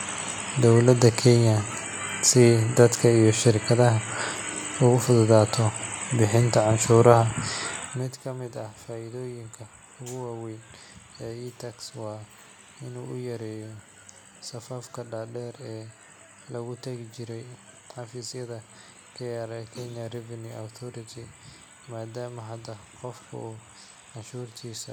dowladda Kenya si dadka iyo shirkadaha ugu fududaato bixinta canshuuraha. Mid ka mid ah faa’iidooyinka ugu waa weyn ee iTax waa in uu yareeyo safafka dhaadheer ee lagu tagi jiray xafiisyada KRA (Kenya Revenue Authority), maadaama hadda qofku uu canshuurtiisa